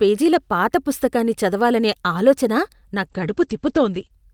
పేజీల పాత పుస్తకాన్ని చదవాలనే ఆలోచన నా కడుపు తిప్పుతోంది.